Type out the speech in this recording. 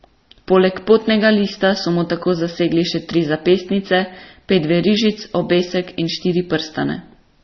Poleg potnega lista so mu tako zasegli še tri zapestnice, pet verižic, obesek in štiri prstane.